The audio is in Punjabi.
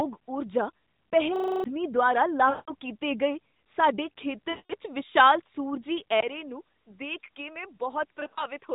ਊਰਜਾ ਪਹਿਲਕਦਮੀ ਦੁਆਰਾ ਲਾਗੂ ਕੀਤੇ ਗਏ ਸਾਡੇ ਖੇਤਰ ਵਿੱਚ ਵਿਸ਼ਾਲ ਸੂਰਜੀ ਐਰੇ ਨੂੰ ਦੇਖ ਕੇ ਮੈਂ ਬਹੁਤ ਪ੍ਰਭਾਵਿਤ